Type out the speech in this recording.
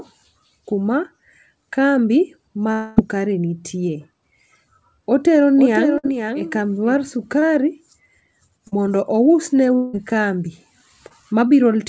kuma kambi mar sukari nitie. Otero niang' e kambi mar sukari mondo ous ne kambi ma biro